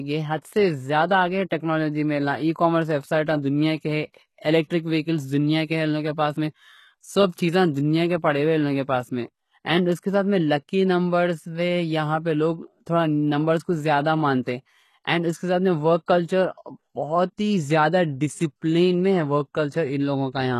آگے، حد سے زیادہ آگے۔ ٹیکنالوجی میں ای-کامرس ویب سائٹ، الیکٹرک وہیکل، انہاں کے پاس سب چیزاں دنیا کے پڑے ہیں، انہاں کے پاس میں۔ اور اس کے ساتھ میں لکی نمبرز، یہاں پہ لوگ نمبرز کو زیادہ مانتے، اور ورک کلچر بہت زیادہ ڈسپلن میں ہے، ورک کلچر ان لوگوں کا یہاں